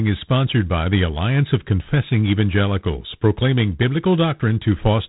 is sponsored by the Alliance of Confessing Evangelicals, proclaiming biblical doctrine to foster